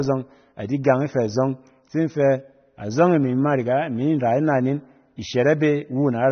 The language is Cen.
zↄng, adi gang ifɛ zↄng se in fɛ azↄng e me imi ma riga-mi ra inanin ishɛrep e iwu s era